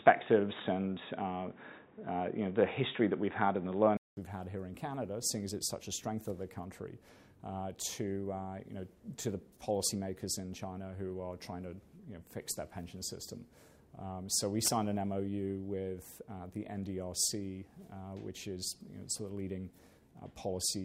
perspectives and uh, uh, you know the history that we've had and the learnings we've had here in Canada, seeing as it's such a strength of the country, uh, to uh, you know to the policymakers in China who are trying to you know fix their pension system. Um, so we signed an MOU with uh, the NDRC, which is you know, sort of leading policy